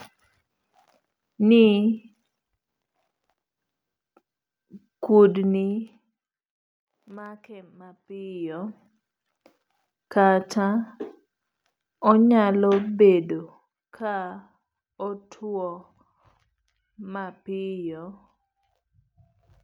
ni kudni make mapiyo kata onyalo bedo ka otuo mapiyo